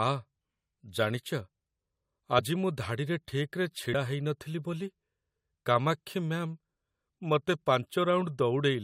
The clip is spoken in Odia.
ମା', ଜାଣିଚ, ଆଜି ମୁଁ ଧାଡ଼ିରେ ଠିକ୍‌ରେ ଛିଡ଼ା ହେଇନଥିଲି ବୋଲି କାମାକ୍ଷୀ ମ୍ୟା'ମ୍ ମତେ ୫ ରାଉଣ୍ଡ ଦଉଡ଼େଇଲେ!